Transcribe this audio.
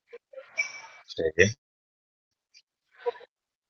Sí,